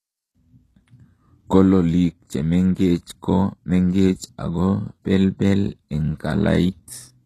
kololik chemengech ko mengech ago belbel en kalait